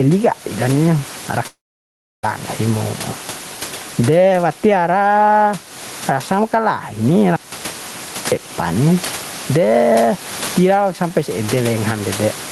weli kaira ni rakam dula nggahi mu de wati ara rasam kalai ni depa ni de tira lo sampes ede we ngaham ndede